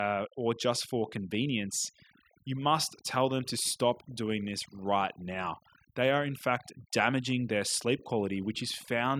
uh, or just for convenience, you must tell them to stop doing this right now. They are in fact damaging their sleep quality, which is